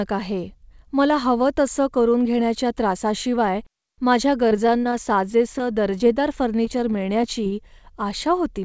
आहे, मला हवं तसं करून घेण्याच्या त्रासाशिवाय माझ्या गरजांना साजेसं दर्जेदार फर्निचर मिळण्याची आशा होती